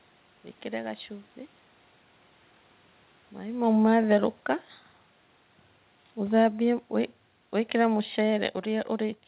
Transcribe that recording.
wĩkĩre gacumbĩ. Maaĩ mau matherũka, wĩkĩre mũcere ũrĩa ũrĩkiririe